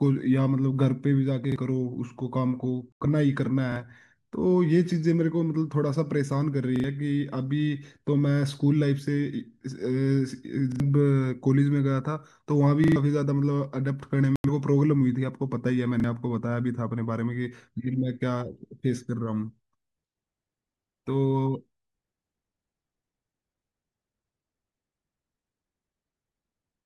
या मतलब घर पे भी जाके करो उसको काम को करना ही करना है तो ये चीज़ें मेरे को मतलब थोड़ा सा परेशान कर रही है कि अभी तो मैं स्कूल लाइफ से अ, जब कॉलेज में गया था तो वहाँ भी काफ़ी ज़्यादा मतलब अडेप्ट करने में को प्रॉब्लम हुई थी आपको पता ही है मैंने आपको बताया भी था अपने बारे में कि मैं क्या फेस कर रहा हूँ तो